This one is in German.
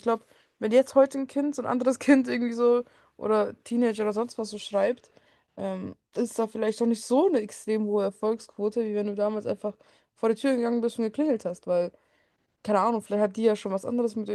glaube, wenn jetzt heute ein Kind so ein anderes Kind irgendwie so oder Teenager oder sonst was so schreibt, ähm, ist da vielleicht auch nicht so eine extrem hohe Erfolgsquote, wie wenn du damals einfach vor die Tür gegangen bist und geklingelt hast, weil keine Ahnung, vielleicht hat die ja schon was anderes mit